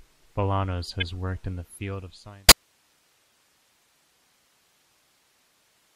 Balanos has worked in the field of science fiction and fantasy for many years.